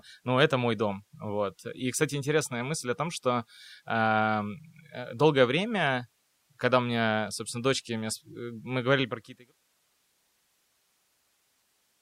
ну, это мой дом. Вот. И, кстати, интересная мысль о том, что э, долгое время когда у меня, собственно, дочки, меня, э, мы говорили про какие-то игрушки, у нас всплывала такая история, что а вот у нас